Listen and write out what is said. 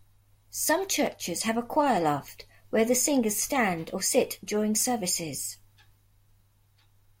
Some churches have a choir loft, where the singers stand or sit during services.